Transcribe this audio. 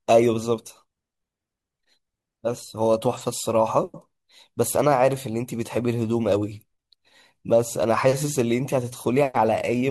ايوه بالظبط بس هو تحفه الصراحه بس انا عارف ان انت بتحبي الهدوم قوي بس انا حاسس ان انت هتدخلي على اي